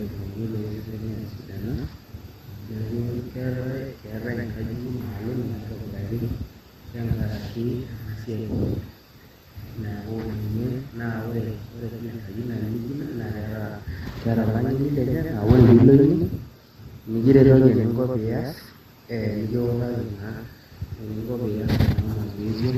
etumoki iseseni aatisidana neeku keetai inkajijik maalum naitobiraki tenkaraki ena siai, naa ore esiai nijio ina neeta olang'eni aa ore piilo ine nikiretoki eninko pee ias, nikutaki naa eninko pee iaaas ena masoesi